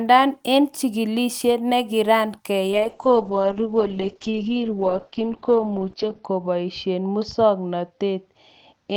eng chikilishet nekiran keyai koboru kole nekikirwokyin komuche koboishen musoknotet